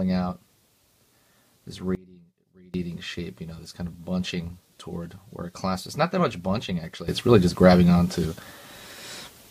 out this radiating, radiating shape, you know, this kind of bunching toward where it clasps. It's not that much bunching, actually. It's really just grabbing onto